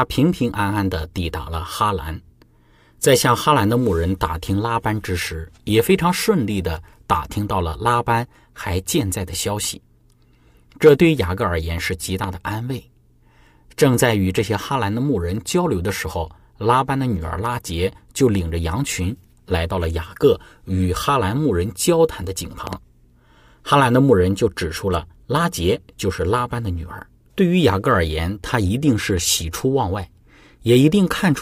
平平安安的抵达了哈兰。在向哈兰的牧人打听拉班之时，也非常顺利的打听到了拉班还健在的消息。这对于雅各而言是极大的安慰。正在与这些哈兰的牧人交流的时候，拉班的女儿拉杰就领着羊群来到了雅各与哈兰牧人交谈的井旁。哈兰的牧人就指出了拉杰就是拉班的女儿。对于雅各而言，他一定是喜出望外，也一定看出